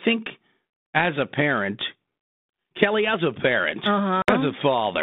think as a parent, Kelly, as a parent, uh-huh. as a father,